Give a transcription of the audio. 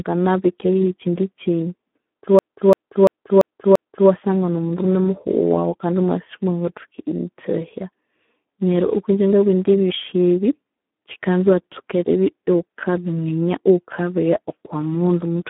mwanginabika eyu yekyindu kyenyu iwasanga inimuhughu waghu kandi imwabya isimwangathoka eriyithahya. Neryo okwinje ngabugha indi ebyosi ebi kyikanza iwetsuka eribya ighukabiminya, ighukabigha okwamundu